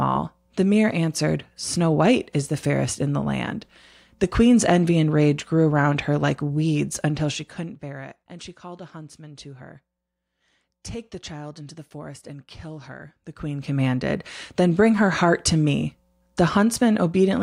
all? The mirror answered, Snow White is the fairest in the land. The queen's envy and rage grew around her like weeds until she couldn't bear it, and she called a huntsman to her. Take the child into the forest and kill her, the queen commanded. Then bring her heart to me. The huntsman obediently